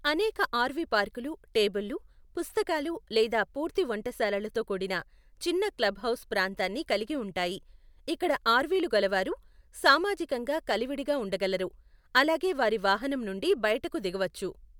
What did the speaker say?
అనేక ఆర్వీ పార్కులు టేబుళ్లు, పుస్తకాలు లేదా పూర్తి వంటశాలలతో కూడిన చిన్న క్లబ్ హౌస్ ప్రాంతాన్ని కలిగి ఉంటాయి, ఇక్కడ ఆర్వీలు గలవారు సామాజికంగా కలివిడిగా ఉండగలరు, అలాగే వారి వాహనం నుండి బయటకు దిగవచ్చు.